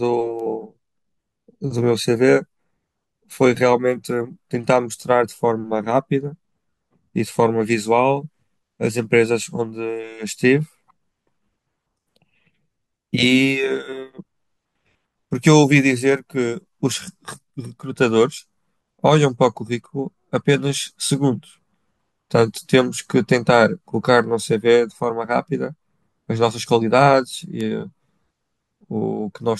do, do meu CV foi realmente tentar mostrar de forma rápida e de forma visual as empresas onde estive. E eh, porque eu ouvi dizer que os re- recrutadores olham para o currículo apenas segundos. Portanto, temos que tentar colocar no CV de forma rápida as nossas qualidades e eh, o que nós